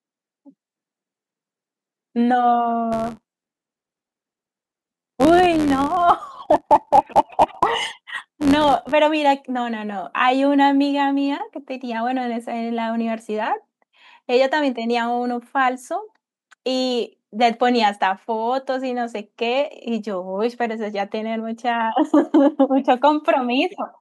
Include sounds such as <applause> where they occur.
No. Uy, no. <laughs> No, pero mira, no, no, no. Hay una amiga mía que tenía, bueno, en, esa- en la universidad, ella también tenía uno falso y le ponía hasta fotos y no sé qué. Y yo, uy, pero eso es ya tener mucha, <laughs> mucho compromiso. <laughs>